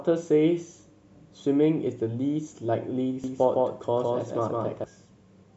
doctors says swimming is the least likely sport to cause asthma attacks